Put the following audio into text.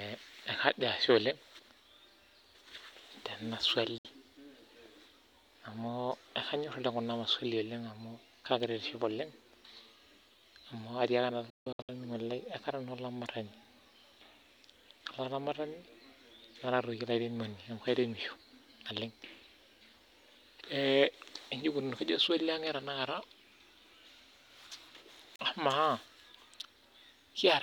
Kajo ashe oleng' tenaswali ama kara olairemoni Keeta pookin Irish irishat enye